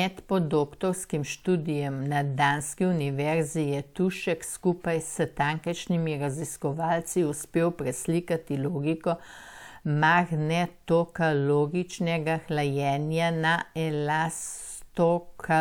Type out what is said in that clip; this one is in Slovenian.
Med podoktorskim študijem na danski univerzi je Tušek skupaj s tamkajšnjimi raziskovalci uspel preslikati logiko magnetokaloričnega hlajenja na elastokalorično,